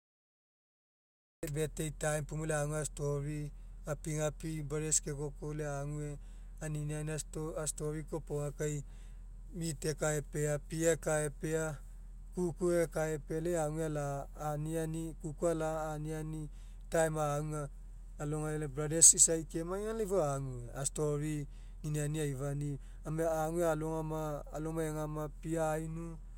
birthday time puo lai agagu a'story gapigapi brothers kekoko lai agagu a'story kopoga kai meat ekae epea pia ekae epea kuku ekae epea lai ague ala'a aniani kuku ala'a aniani time auga alogai lai brothers isai kemai aga fou agagu a'story niniani aifani amai ague a'alogama alomai egama pia ainu